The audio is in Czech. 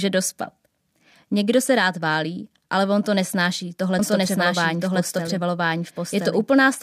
dospat. Někdo se rád válí, ale on to nesnáší, tohleto převalování v posteli. Je to úplná